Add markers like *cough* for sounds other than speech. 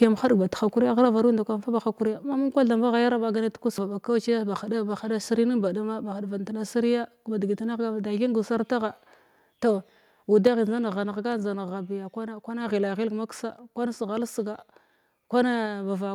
kiya hadəg bad hakuriya ma mung kwathamba ghayar *unintelligible* ba heɗasiri nin baduma ba hedvant na siriya *unintelligible* thenga sartagha toh budaghi njda neghga neghga njda neghghe biya kwana ghila ghilg maksa kwan seghal sega kwana ba